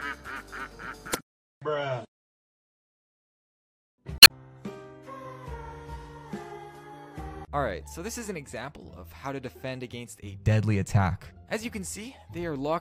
Alright, so this is an example of how to defend against a deadly attack. As you can see, they are locked